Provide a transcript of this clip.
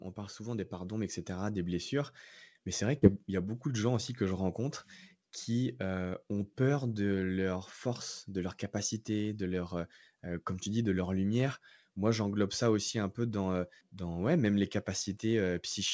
parle souvent des pardons, etc., des blessures. Mais c'est vrai qu'il y, y, a beaucoup de gens aussi que je rencontre qui euh, ont peur de leur force, de leur capacité, de leur, euh, euh, comme tu dis, de leur lumière. Moi, j'englobe ça aussi un peu dans, dans ouais, même les capacités psychiques